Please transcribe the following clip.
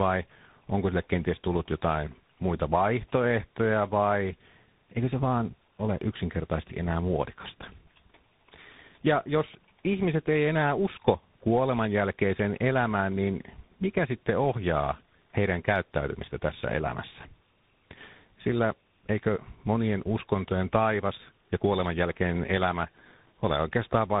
vai onko sille kenties tullut jotain muita vaihtoehtoja vai eikö se vaan ole yksinkertaisesti enää muodikasta? Ja jos ihmiset ei enää usko kuoleman jälkeiseen elämään, niin mikä sitten ohjaa heidän käyttäytymistä tässä elämässä? Sillä eikö monien uskontojen taivas ja kuoleman jälkeinen elämä ole oikeastaan vaan